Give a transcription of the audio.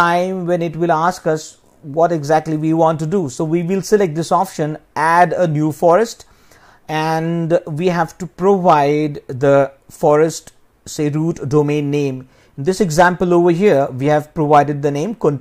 time when it will ask us what exactly we want to do. So we will select this option, add a new forest and we have to provide the forest say root domain name. In this example over here, we have provided the name